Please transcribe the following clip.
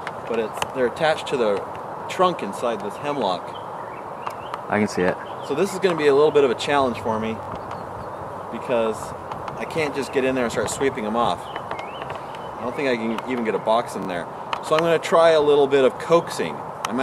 but it's they're attached to the trunk inside this hemlock. I can see it. So this is going to be a little bit of a challenge for me because I can't just get in there and start sweeping them off. I don't think I can even get a box in there. So I'm going to try a little bit of coaxing. I might